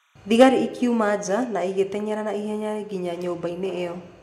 Thigari ĩkiuma nja na ĩgĩteng'era na ihenya nginya nyũmba-inĩ ĩyo.